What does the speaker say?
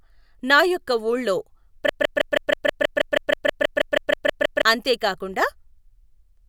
నా యొక్క ఊళ్ళో అంతే కాకుండా